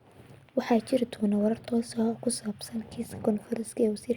Waxaa jiri doona warar toos ah oo ku saabsan kiisaska coronavirus-ka ee wasiirka